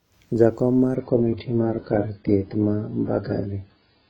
Jakom mar komiti mar kar theith ma Mbagathi